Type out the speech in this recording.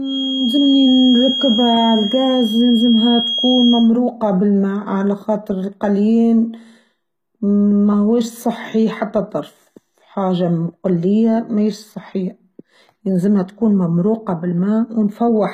ااا يلزمني نركبها على الجاز ويلزمها تكون ممروقة بالماء على خاطر القليل ماهواش صحي حتى الطرف حاجه نقليلها ماهيش صحيا يلزمها تكون ممروقة بالماء ونفوحها